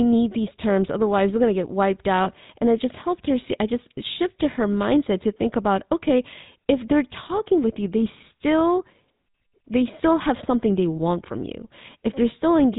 need these terms otherwise we're going to get wiped out and i just helped her see i just shifted her mindset to think about okay if they're talking with you they still they still have something they want from you. If they're still